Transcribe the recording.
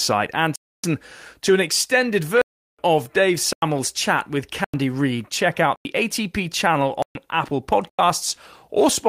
insight. And listen to an extended version of Dave Sammel's chat with Candy Reid, check out the ATP channel on Apple Podcasts or